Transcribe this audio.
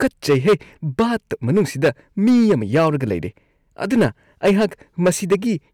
ꯇꯨꯀꯠꯆꯩꯍꯦ, ꯕꯥꯊꯇꯕ ꯃꯅꯨꯡꯁꯤꯗ ꯃꯤ ꯑꯃ ꯌꯥꯎꯔꯒ ꯂꯩꯔꯦ ꯑꯗꯨꯅ ꯑꯩꯍꯥꯛ ꯃꯁꯤꯗꯒꯤ